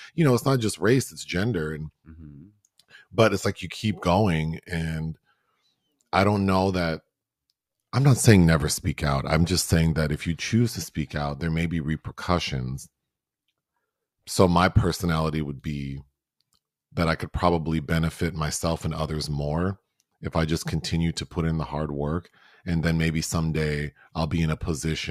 you know, it's not just race, it's gender, and mm-hmm. but it's like you keep going, and I don't know that. I'm not saying never speak out. I'm just saying that if you choose to speak out, there may be repercussions. So my personality would be that I could probably benefit myself and others more if I just mm-hmm. continue to put in the hard work. And then maybe someday I'll be in a position